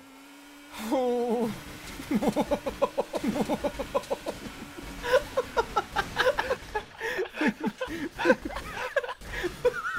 Oh.